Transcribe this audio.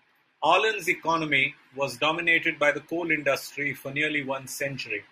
Ahlen's economy was dominated by the coal industry for nearly one century.